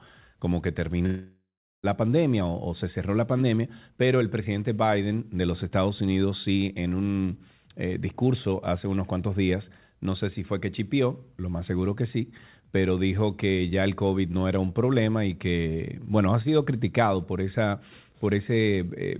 como que terminamos la pandemia o, se cerró la pandemia, pero el presidente Biden de los Estados Unidos sí en un eh, discurso hace unos cuantos días, no sé si fue que chipió, lo más seguro que sí, pero dijo que ya el COVID no era un problema y que, bueno, ha sido criticado por, esa, por, ese, eh,